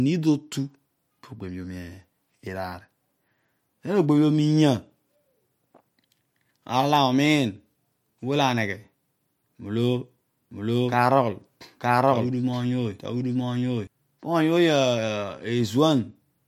nid otu moghebhiom iraar den ogbebhiom inya aar olo ami umiin olo ugh aneghe molo karol ta ghudam oony ooy, po ooy ooy ezuan